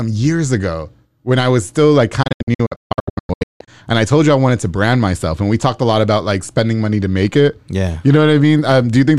years ago when I was still like kind of new at Power 108, and I told you I wanted to brand myself, and we talked a lot about like spending money to make it. Yeah, you know what I mean. Um, do you think